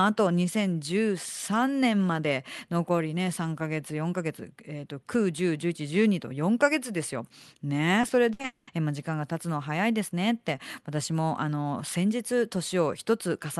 あ、あと2013年まで残りね、3ヶ月、4ヶ月、えっ、ー、と、9、10、11、12と4ヶ月ですよ。ねえ、それで、えまあ、時間が経つのは早いですねって、私も、あの、先日、年を一つ重